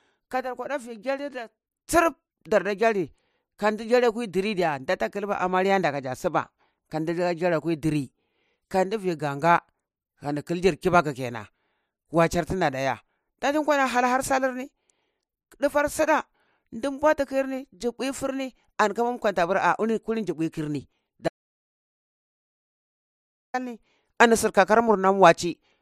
Kadar kuɗa vi gyalirda tsurup dadar gyali kandi gyali kwa diri diyah data kihba amaryan da kaza suba kanda gyali akwa diri kandi vi ganga ani hildir kibaku kenan wacer tidanda iya tadi pur kwa ahar salni dufar suda din bwati kiyirni zi bwei fur ni, an kwan ta pur a ini kuli zibue kirni dasu haharsalni ani sir kakarmur nam watsi